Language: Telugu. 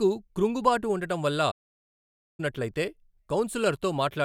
క్రుంగుబాటు ఉండటం వల్ల చేస్తున్నట్లయితే, కౌన్సిలర్తో